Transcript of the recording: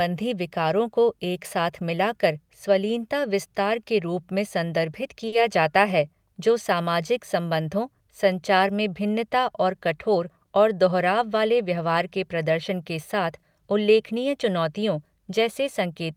संबंधी विकारों को एक साथ मिला कर स्वलीनता विस्तार के रूप में संदर्भित किया जाता है, जो सामाजिक संबंधों, संचार में भिन्नता और कठोर और दोहराव वाले व्यवहार के प्रदर्शन के साथ उल्लेखनीय चुनौतियों जैसे संकेतों